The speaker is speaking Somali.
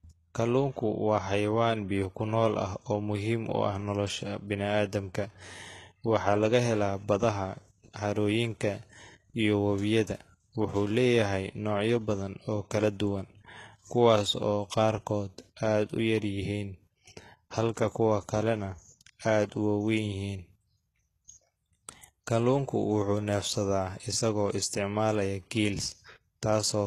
Kalluunku waa xayawaan biyo ku nool ah oo muhiim u ah nolosha bini’aadamka. Waxaa laga helaa badaha, harooyinka, iyo wabiyada, wuxuuna leeyahay noocyo badan oo kala duwan, kuwaas oo qaarkood aad u yaryihiin halka kuwa kalena aad u waaweyn yihiin. Kalluunku wuxuu neefsadaa isagoo isticmaalaya gills, taasoo